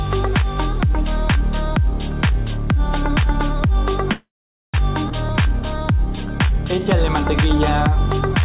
Échale mantequilla,